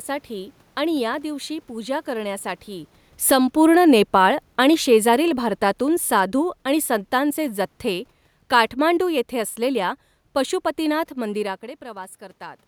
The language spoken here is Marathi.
करण्यासाठी आणि या दिवशी पूजा करण्यासाठी संपूर्ण नेपाळ आणि शेजारील भारतातून साधू आणि संतांचे जथ्थे, काठमांडू येथे असलेल्या पशुपतीनाथ मंदिराकडे प्रवास करतात.